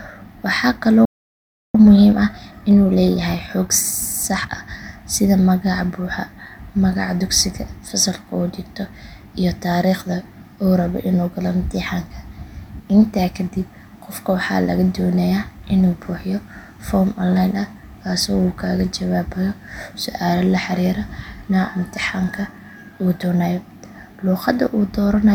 Waxaa kaloo muhiim ah inuu leeyahay xog sax ah sida magaca buuxa, magaca dugsiga, fasalka uu dhigto iyo taariikhda uu rabay inuu galo imtixaanka. Intaa kadib qofka waxaa laga doonayaa inuu buuxiyo foom online ah kaasoo uu kaga jawaabayo su’aalo la xiriira nooca imtixaanka uu doonayo, luqadda uu dooranayo